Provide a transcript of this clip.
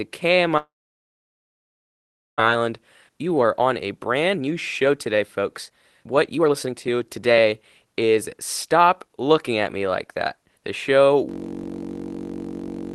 to KMIH Island. You are on a brand new show today, folks. What you are listening to today is Stop Looking at Me Like That, the show